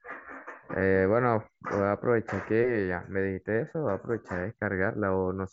eh, bueno, voy a aprovechar que ya me dijiste eso, voy a aprovechar de descargarla o no